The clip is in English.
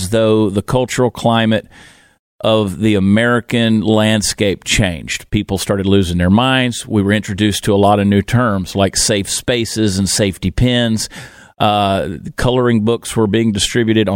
though the cultural climate of the american landscape changed people started losing their minds we were introduced to a lot of new terms like safe spaces and safety pins uh, coloring books were being distributed